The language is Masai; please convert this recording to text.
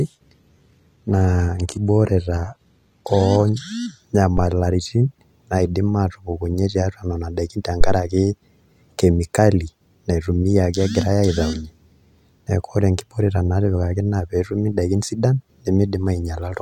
naa nkibooreta oonyamalaitin naidim aatupukunyie tenkaraki nena daikin tenkaraki kemikali natumiaki egirai aitaunyie neeku ore nkibooreta naatipikaki naa peetumi ndaiki sidan nemiidim ainyiala